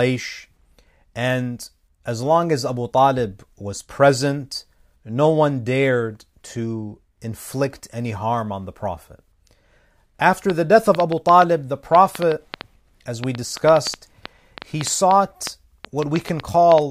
Quraysh, and as long as Abu Talib was present, no one dared to inflict any harm on the Prophet. After the death of Abu Talib, the Prophet, as we discussed, he sought what we can call